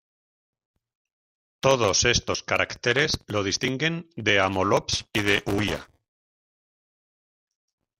Todos estos caracteres lo distinguen de "Amolops" y de "Huia".